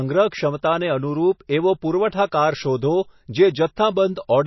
સંગ્રહ ક્ષમતાને અનુરૂપ એવો પુરવઠાકાર શોધો જે જથ્થાબંધ